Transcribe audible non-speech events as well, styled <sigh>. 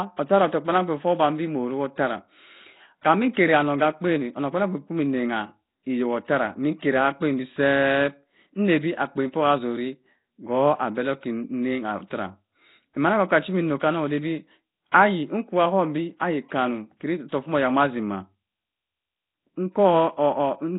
<hesitation> ottara ottokh kpunan kpa odami mo howa ottara kam mi kari annong ka akpen-a onnong kpanan kpa chi mi nnang ewott ottara imi kera akpen be seẹp nann bi akpen po ka aburi ku ade doki nanng thara nku ma ho di ayi mannun kari ottokt komo oyak man asim ma nko